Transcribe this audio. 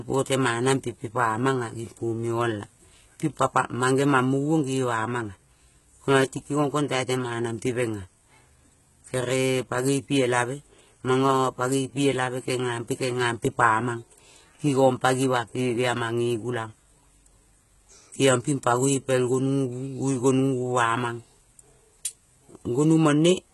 po temana mpe pa manges nging pomiol pa mang ngemangmoi uong nge ma mang, mange ti kiang kotai remana mpe meng ea, bere-e pangoi pi elabe mongo pangoi pi elabe kongampe kenga mpe pa mang kingong pangima kenge ea mang nge gulans, kengiong ping pangoi pel gonubu ungi gonubu ba mang. Gonu mone